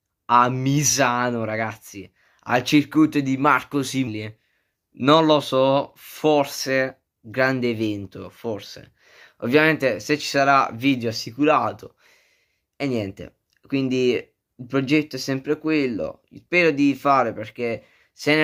a Misano, ragazzi, al circuito di Marco Simoncelli non lo so, forse grande evento, forse. Ovviamente se ci sarà video assicurato. E niente, quindi il progetto è sempre quello. Spero di fare perché se